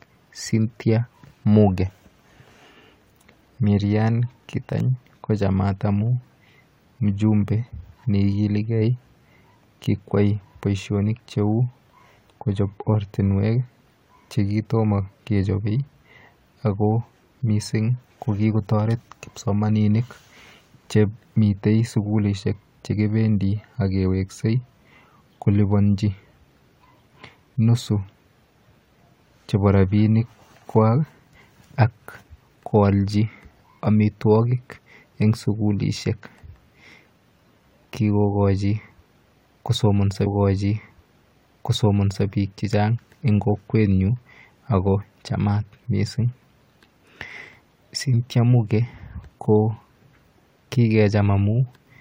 Cynthia Muge. Maryanne Keitany ko chamat amu mjumbe ne ikiligei, kikoyai poishonik che u kochao ortunwek che kitoma kecho ako missing' ko kikotaret kipsomaninik che mitei sukulishek che kipendi ak kewekse kolipanchi nusu chepo rapinikwak ak koalchi amitwogik eng' sukulishek. Kikokachi kosomansa piik che chang' eng' ako chamat missing'. Cynthia Muge ko kikecham amun